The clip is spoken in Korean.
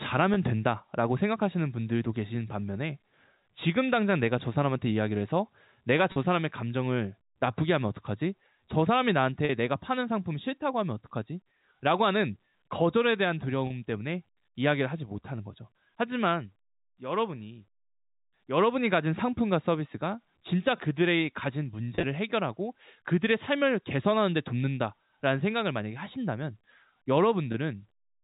잘하면 된다 라고 생각하시는 분들도 계신 반면에 지금 당장 내가 저 사람한테 이야기를 해서 내가 저 사람의 감정을 나쁘게 하면 어떡하지? 저 사람이 나한테 내가 파는 상품 싫다고 하면 어떡하지? 라고 하는 거절에 대한 두려움 때문에 이야기를 하지 못하는 거죠. 하지만 여러분이 여러분이 가진 상품과 서비스가 진짜 그들의 가진 문제를 해결하고 그들의 삶을 개선하는 데 돕는다라는 생각을 만약에 하신다면 여러분들은